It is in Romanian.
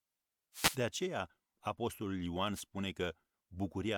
De aceea, Apostolul Ioan spune că bucuria